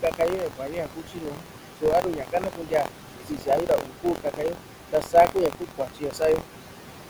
kaka yo ña kua´yo tyi nuu a´ru ñaka na kuntía tisi sía yo ra ikuu kaka yo ta s´a kuu kuatyi ña sa´yo